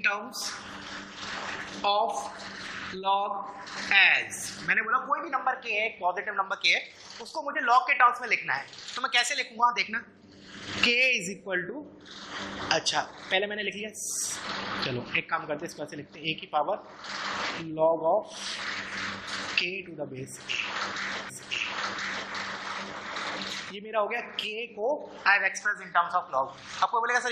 terms of log as मैंने बोला कोई भी नंबर के है पॉजिटिव नंबर के है उसको मुझे लॉग के टर्म्स में लिखना है तो मैं कैसे लिखूंगा देखना के इज इक्वल टू अच्छा पहले मैंने लिख लिया चलो एक काम करते इसको ऐसे लिखते ए की power log of K to the base A ये मेरा हो गया के को I have express in terms of log आपको बोलेगा सर